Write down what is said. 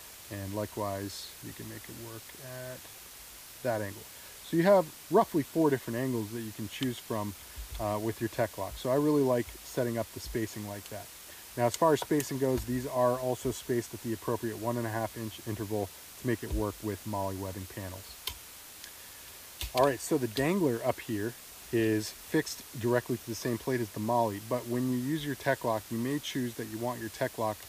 And likewise, you can make it work at that angle. So you have roughly four different angles that you can choose from uh, with your Tek-Lok. So I really like setting up the spacing like that. Now, as far as spacing goes, these are also spaced at the appropriate one and a half inch interval to make it work with MOLLE webbing panels. All right, so the dangler up here is fixed directly to the same plate as the molly, but when you use your Tek-Lok, you may choose that you want your Tek-Lok